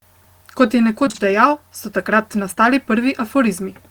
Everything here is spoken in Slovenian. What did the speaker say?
Kot je nekoč dejal, so takrat nastali prvi aforizmi.